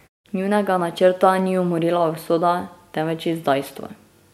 Njunega načrta ni umorila usoda, temveč izdajstvo.